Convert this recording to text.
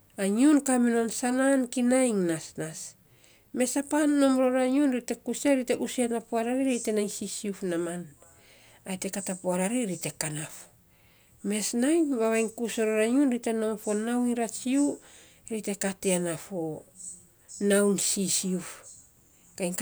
A nyiun kaminon sanaan kinai iny nasnas. Mesapan nom ror a nyiun ri te kus ya ri te us ya na pua rari ri te nai sisiuf namaan ai te kat a pua rari ai te kanaf. Mes nainy vavainy nom ro a nom ri te kus ri te nom nau iny in ratsu ri te kat ya na fo nau iny sisiuf. Kainy